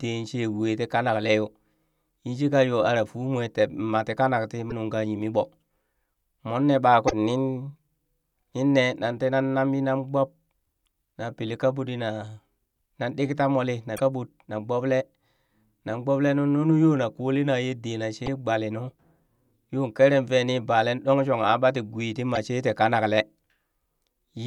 dee shee wee tii kanakle yoo, yin shika yo ara fuumoo teb ma ti kanak ti nuŋ ka yimi ɓoo moon ne ɓakwee, nin ne nan ti nan nam yinan gbob na pili kaɓutɗi nan ɗikta moli nan kaɓutɗi nan ɗikta moli na pi kaɓut na gboblee nan gbobelee nu nu yo na kole ye dee nu she yee gbalit nu yon kere vee nii balee ɗonshong aa ɓatii gwee tii ma shee tii kanakle